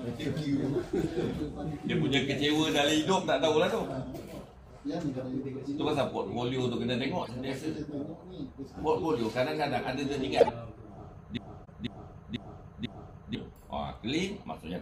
Dia punya kecewa dalam hidup tak tahulah tu. Itu pasal portfolio tu kena tengok sentiasa. Portfolio kadang-kadang ada tertinggal dia portfolio. Ha, ah, clean maksudnya aku